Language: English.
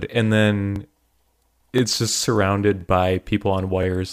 and then it's just surrounded by people on wires